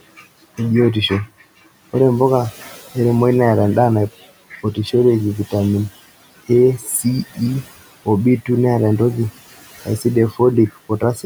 ebiotisho; Ore mpuka ormomoi neata endaa naitopirisho, vitamin; A,C,E oo B2 neata aitoki asid e folic, potasiam,